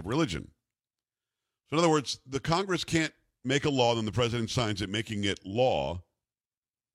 of religion. So, in other words, the Congress can't make a law, then the president signs it, making it law,